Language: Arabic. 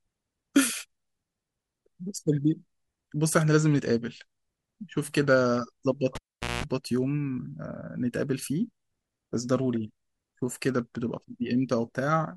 بص يا كبير بص احنا لازم نتقابل شوف كده ظبط ظبط يوم آه، نتقابل فيه بس ضروري يعني. شوف كده بتبقى فاضي امتى وبتاع